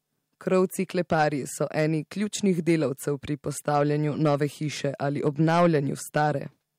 Krovci kleparji so eni ključnih delavcev pri postavljanju nove hiše ali obnavljanju stare.